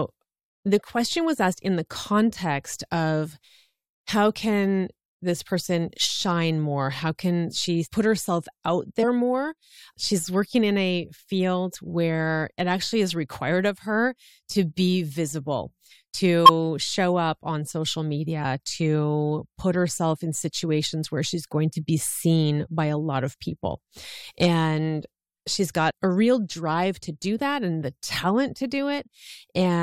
the question was asked in the context of how can this person shine more? How can she put herself out there more? She's working in a field where it actually is required of her to be visible, to show up on social media, to put herself in situations where she's going to be seen by a lot of people. And she's got a real drive to do that and the talent to do it